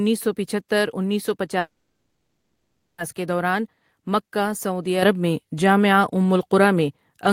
انیس سو پچہتر انیس سو پچاس کے دوران مکہ ، سعودی عرب میں جامعہ ام القری میں